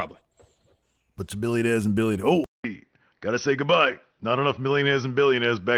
Probably. But to Billy Daz and Billy, oh hey, gotta say goodbye. Not enough millionaires and billionaires back